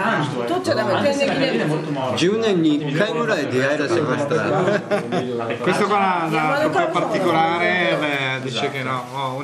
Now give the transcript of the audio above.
い取っちゃダメ天然記念物10年に1回ぐらい出会いらしました questo qua da troppo particolare beh, esatto. dice che no oh, una